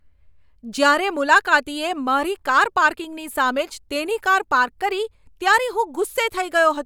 જ્યારે મુલાકાતીએ મારી કાર પાર્કિંગની સામે જ તેની કાર પાર્ક કરી ત્યારે હું ગુસ્સે થઈ ગયો